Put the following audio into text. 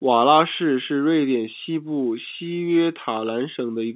瓦拉市是瑞典西部西约塔兰省的一个